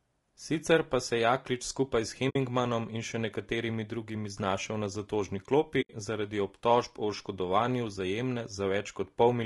Sicer pa se je Jaklič skupaj s Henigmanom in še nekaterimi drugimi znašel na zatožni klopi zaradi obtožb o oškodovanju Vzajemne za več kot pol